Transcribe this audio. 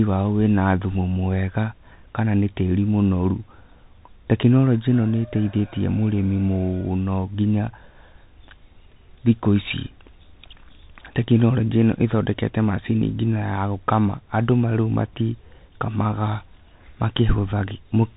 wao wĩna thumu mwega kana nĩ tĩri mũnoru. Tekinoronjĩ ĩno ní ĩteithĩtie mũrĩmi mũno nginya thikũ ici, tekinoronjĩ ĩno ĩthodekete macini nginya ya gũkama andũ rĩu matikamaga